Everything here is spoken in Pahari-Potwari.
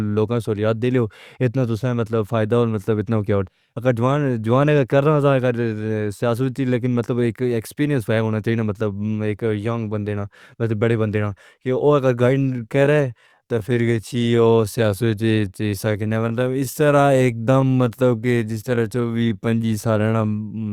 لوکاں توں حیات دے لے اتنا تاں سا مطلب فائدہ مطلب اتنا ہو گیا اگر جوان جوان کر رہا تھا اگر سیاسی تھی لیکن مطلب اک ایکسپیرینس ہونا چاہیے نا مطلب اک یانگ بندے نا بڑے بندے نا کہ اوہ اگر گائیڈ کرے تاہم فی الحال سیاست وچ حصہ نہیں لینا مطلب اس طرح اک دم مطلب کہ جس طرح چوبیس پنجیس سالانہ